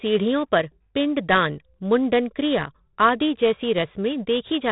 सीढ़ियों पर पिंड दान, मुंडन क्रिया आदि जैसी रस्में देखी जा